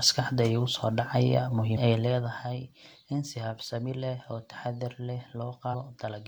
maskaxda iiga soo dhacaya muhiimadda ay leedahay in si habsami leh oo taxadar leh loo qaado dalagyada.